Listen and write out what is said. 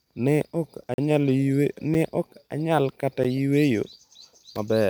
ne ok anyal kata yueyo maber.